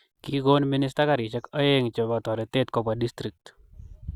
Kigoon minister karishekap oeng chepo toreteet kopwa district